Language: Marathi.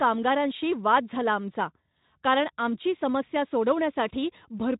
कामगारांशी वाद झाला आमचा, कारण आमची समस्या सोडवण्यासाठी